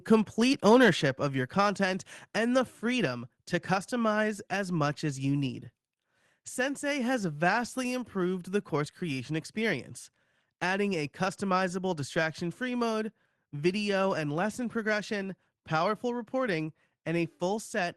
complete ownership of your content and the freedom to customize as much as you need. Sensei has vastly improved the course creation experience, adding a customizable distraction free mode, video and lesson progression, powerful reporting, and a full set